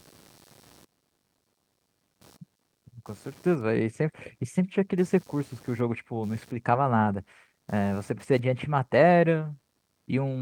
com certeza, velho. E sempre, e sempre tinha aqueles recursos que o jogo, tipo, não explicava nada. É, você precisa de antimatéria e um